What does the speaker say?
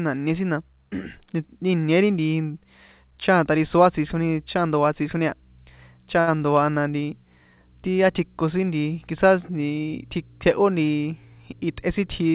na ñe sin na ìnie ri nti chajan tjarisoá tsixroni a chajan ndoa tsixroni a chajan ndoa na nti ti átjiko sin quizás jehó nti itꞌé sin tji